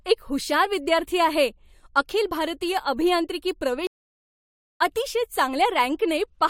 एक हुशार विद्यार्थी आहे! अखिल भारतीय अभियांत्रिकी प्रवेश अतिशय चांगल्या रँकने